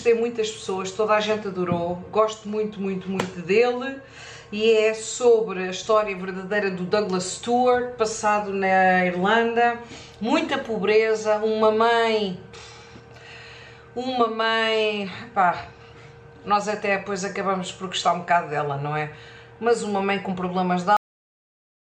muitas pessoas, toda a gente adorou. Gosto muito, muito, muito dele e é sobre a história verdadeira do Douglas Stewart, passado na Irlanda, muita pobreza, uma mãe uma mãe, pá, nós até depois acabamos por gostar um bocado dela, não é? Mas uma mãe com problemas de